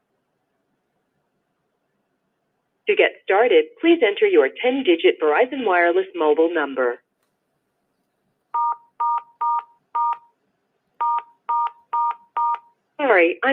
To get started, please enter your 10-digit Verizon Wireless mobile number. Sorry, I'm